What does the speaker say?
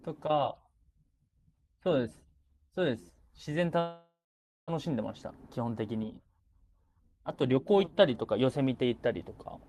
とか、そうです。そうです。自然楽しんでました、基本的に。あと旅行行ったりとか、寄せ見て行ったりとか、